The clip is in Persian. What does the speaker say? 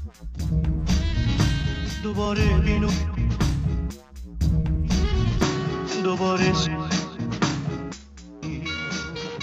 دوباره بینو دوباره